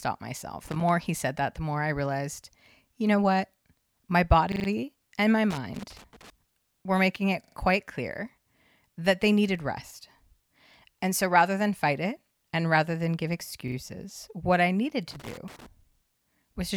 stop myself. The more he said that, the more I realized, you know what? My body and my mind were making it quite clear that they needed rest. And so rather than fight it and rather than give excuses, what I needed to do was to